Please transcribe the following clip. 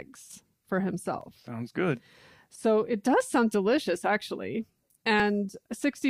eggs for himself. Sounds good. So it does sound delicious, actually. And 60